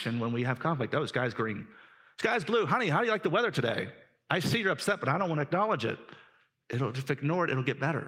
when we have conflict? Oh, sky's green. Sky's blue. Honey, how do you like the weather today? I see you're upset, but I don't want to acknowledge it. It'll just ignore it, it'll get better.